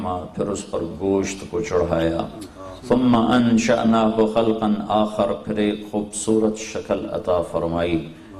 پھر اس پر گوشت کو چڑھایا ثم انشأناه خلقا آخر پھر ایک خوبصورت شکل عطا فرمائی